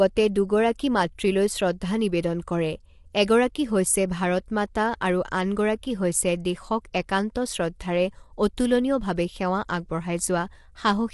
লগতে দুগৰাকী মাতৃলৈ শ্ৰদ্ধা নিবেদন কৰে, এগৰাকী হৈছে ভাৰত মাতা আৰু আনগৰাকী হৈছে দেশক একান্ত শ্ৰদ্ধাৰে অতুলনীয়ভাৱে সেৱা আগবঢ়াই যোৱা সাহসী